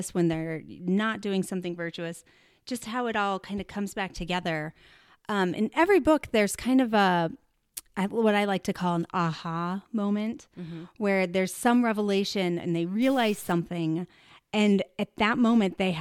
when they're not doing something virtuous, just how it all kind of comes back together. Um, in every book, there's kind of a what I like to call an aha moment, mm-hmm. where there's some revelation and they realize something, and at that moment they